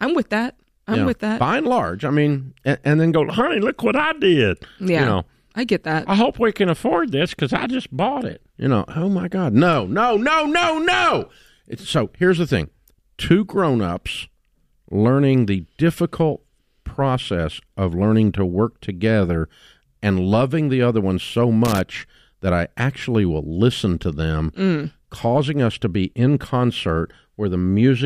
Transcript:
I'm with that. I'm yeah. with that. By and large, I mean, and, and, then go, honey, look what I did. Yeah. You know, I get that. I hope we can afford this because I just bought it. You know, oh my God. No, no, no, no, no. It's, so here's the thing two grown ups learning the difficult process of learning to work together and loving the other one so much that I actually will listen to them, mm. causing us to be in concert where the music